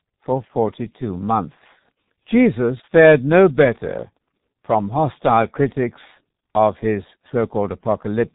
for 42 months. Jesus fared no better from hostile critics of his so-called apocalyptic